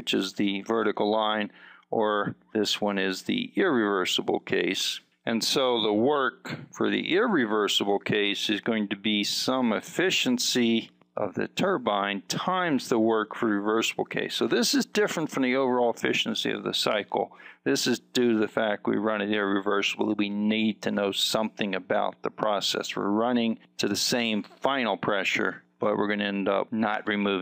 which is the vertical line, or this one is the irreversible case. And so the work for the irreversible case is going to be some efficiency of the turbine times the work for reversible case. So this is different from the overall efficiency of the cycle. This is due to the fact we run it irreversibly. We need to know something about the process. We're running to the same final pressure but we're going to end up not removing